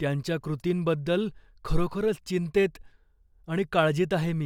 त्यांच्या कृतींबद्दल खरोखरच चिंतेत आणि काळजीत आहे मी.